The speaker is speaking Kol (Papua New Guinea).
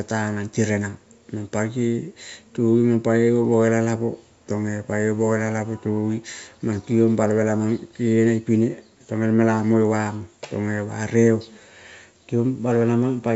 tanang ti renang mang pagoi togi mangpagoi bokela lamo, tong eh, pagoi bogela lamo tagi mang kigong palmemang gene ipine tong el mela mo-e uamo tong ya reo kigongbal bela mang